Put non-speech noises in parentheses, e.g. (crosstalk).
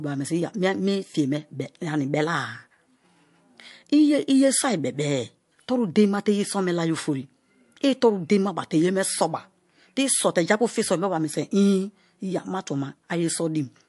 beba mie so eya (hesitation) mi fiye me ani bela-a i̱ ye soi bebe-e toru dien ma te ye some laye ofori i toru deinaa ba te ye me soba i sõte japu fiso i̱ beba i̱i̱ ma tuboma aye so din